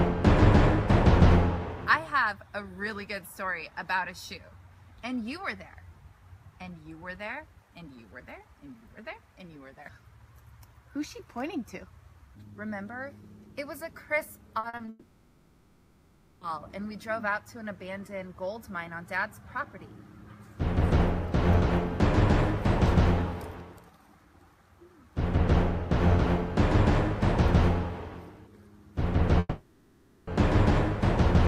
have a really good story about a shoe. And you were there. And you were there. And you were there. And you were there. And you were there. Who's she pointing to? Remember? It was a crisp autumn fall, and we drove out to an abandoned gold mine on Dad's property.